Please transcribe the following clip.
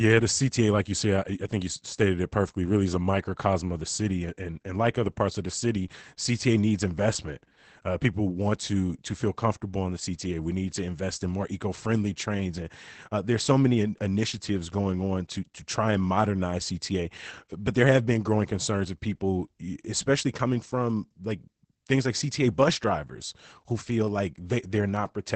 Yeah, the CTA, like you said, I, I, think you stated it perfectly, really is a microcosm of the city. And, and like other parts of the city, CTA needs investment. Uh, people want to to feel comfortable on the CTA. We need to invest in more eco-friendly trains, and uh, there's so many in- initiatives going on to to try and modernize CTA. But there have been growing concerns of people, especially coming from like things like CTA bus drivers who feel like they, they're not